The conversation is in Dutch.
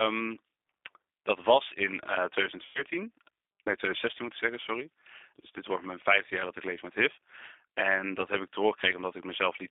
Ehm, dat was in 2014. Eh, nee, 2016 moet ik zeggen, sorry. Dus dit wordt mijn vijfde jaar dat ik leef met HIV. En dat heb ik te horen gekregen omdat ik mezelf liet